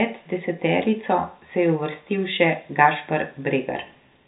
Med deseterico se je uvrstil še Gašper Bregar.